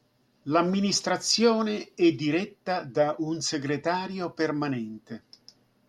L'amministrazione è diretta da un segretario permanente.